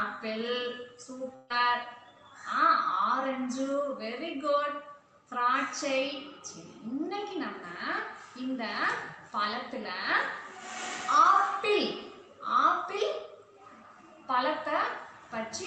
apple super ஆ orange very good திராட்சை சரி இன்னைக்கு நம்ம இந்த பழத்தில் ஆப்பிள் ஆப்பிள் பழத்தை பற்றி